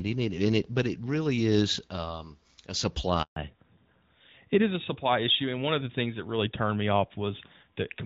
Andy. And it, and it but it really is um, a supply it is a supply issue and one of the things that really turned me off was the